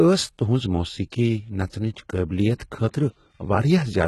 ٲس تہنٛز موسیقی، نژنٕچ قابلیتہٕ خٲطرٕ واریاہ زیادٕ